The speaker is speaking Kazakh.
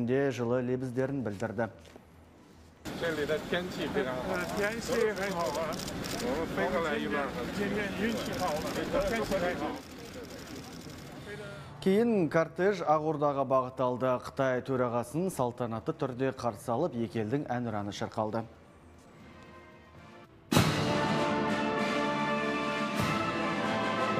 тілінде жылы лебіздерін білдірді Кейін кортеж Ағордаға бағыт алды. Қытай төрағасын салтанатты түрде қарсы алып, екелдің әнұраны шырқалды.